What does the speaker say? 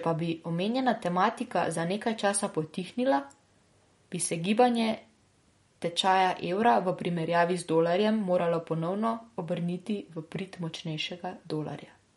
pa bi omenjena tematika za nekaj časa potihnila, bi se gibanje tečaja evra v primerjavi z dolarjem moralo ponovno obrniti v prid močnejšega dolarja.